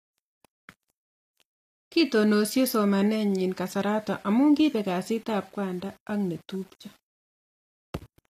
kitononsie somanenyin kasaraton amuun kipeg gasit ap kwanda ag netupcho